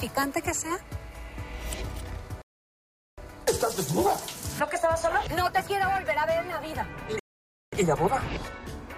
que sea. ¿Estás desnuda? ¿No que estaba solo? No te quiero volver a ver en la vida. ¿Y, ¿Y la boda?